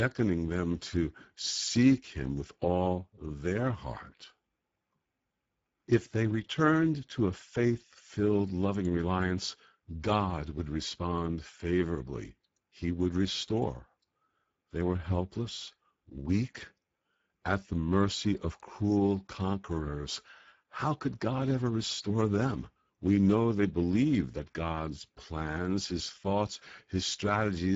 beckoning them to seek Him with all their heart. If they returned to a faith filled, loving reliance, God would respond favorably. He would restore. They were helpless, weak, at the mercy of cruel conquerors. How could God ever restore them? We know they believe that God's plans, his thoughts, his strategies,